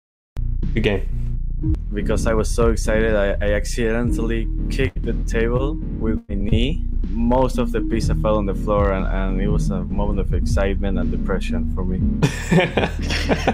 Good game. Because I was so excited, I, I accidentally kicked the table with my knee most of the pizza fell on the floor, and, and it was a moment of excitement and depression for me.